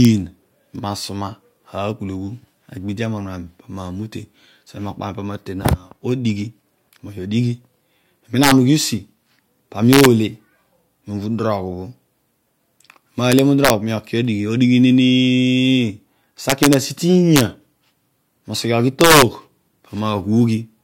pami nasuma akpulughu agbidia munu aami pami na mute aseghe mokpo aami pama na alen odighi moghi odighi amem aami ughiusi paami ole ubha udirogh obho ami nale modirobh paami ole odighi odighi nini ni ni ni ni asaki bho nasi iinya moseghe oghi toogh paami naghuge aghi toogh